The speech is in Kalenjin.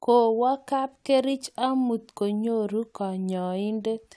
kowo kapkerich amut konyoru kanyoindet